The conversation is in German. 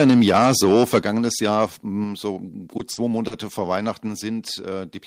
einem Jahr so, vergangenes Jahr, hm, so gut zwei Monate vor Weihnachten sind äh, die